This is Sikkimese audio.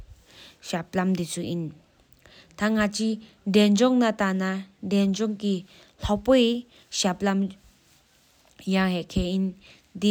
ང་གཅིག་ དེ་བཞོང་ ན་ ཐ་ན་ དེ་བཞོང་གི་ ལྷོ་པི་ ཤབས་གླམ་ དེ་ལེ་